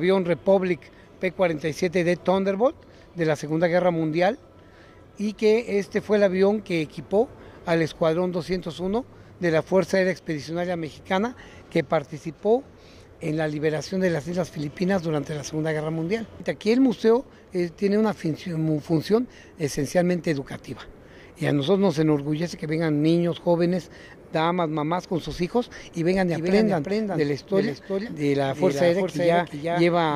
avión Republic P-47 de Thunderbolt de la Segunda Guerra Mundial y que este fue el avión que equipó al Escuadrón 201 de la Fuerza Aérea Expedicionaria Mexicana que participó en la liberación de las Islas Filipinas durante la Segunda Guerra Mundial. Aquí el museo eh, tiene una función esencialmente educativa. Y a nosotros nos enorgullece que vengan niños, jóvenes, damas, mamás con sus hijos y vengan y aprendan de la historia de la Fuerza Aérea que ya lleva